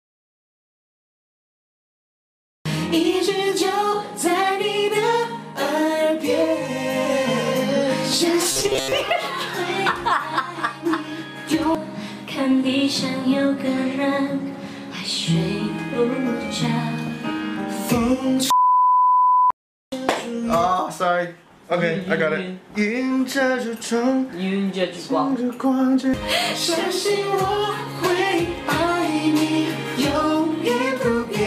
一直就在你的耳边，相信你会爱。你看地上有个人还睡不着。风。啊，sorry，okay，I got it。云遮住窗，云遮住光。相信我。